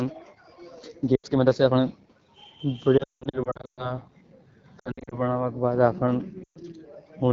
गैस की मदद से आपन बढ़िया पनीर बना लांगा। पनीर बना बा के बाद आपन